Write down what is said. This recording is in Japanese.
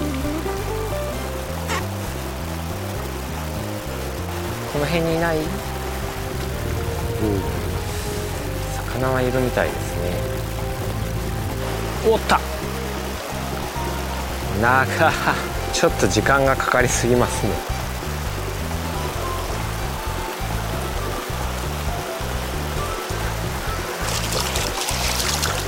この辺にいない、うん、魚はいるみたいですねおった長ちょっと時間がかかりすぎますね